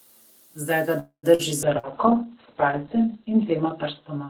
Zdaj ga drži za roko, s palcem in dvema prstoma.